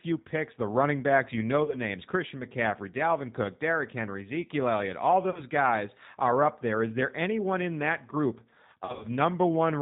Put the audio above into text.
few picks, the running backs. You know names Christian McCaffrey, Dalvin Cook, Derrick Henry, Ezekiel Elliott. All those guys are up there. Is there anyone in that group of number one